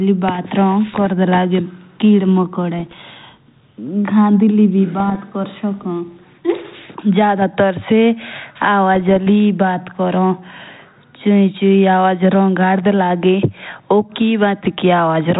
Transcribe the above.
लेई बैट रोहन कोर्डे लागी किडे मकोडे। गद्दी लेई भी बात कोर सोकोन।